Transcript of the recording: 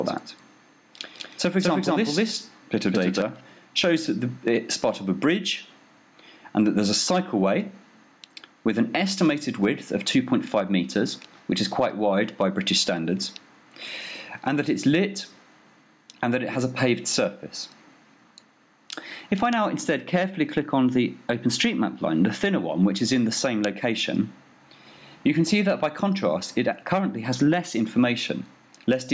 that. So for example, this bit of data shows that the, it's part of a bridge and that there's a cycleway with an estimated width of 2.5 metres, which is quite wide by British standards, and that it's lit and that it has a paved surface. If I now instead carefully click on the OpenStreetMap line, the thinner one, which is in the same location, you can see that by contrast, it currently has less information, less